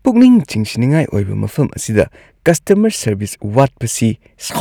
ꯄꯨꯛꯅꯤꯡ ꯆꯤꯡꯁꯤꯟꯅꯤꯡꯉꯥꯏ ꯑꯣꯏꯕ ꯃꯐꯝ ꯑꯁꯤꯗ ꯀꯁꯇꯃꯔ ꯁꯔꯚꯤꯁ ꯋꯥꯠꯄꯁꯤ ꯑꯁꯤ